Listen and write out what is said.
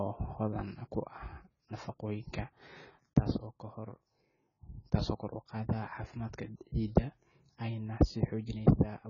oo hodan ku ah nafaqooyinka, taas oo kor u qaadda caafimaadka ciidda, ayna xoojinayso